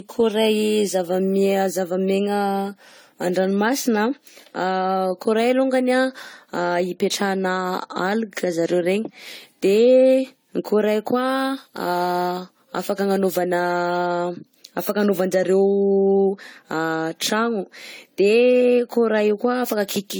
coraille zava-mi- zava-miaigna an-dranomasina, coraille alongany ipetrahanà algue zareo regny, de ny coraille koa anh afaka agnanovana afaka anovan-jareo tragno de coraille koa afaka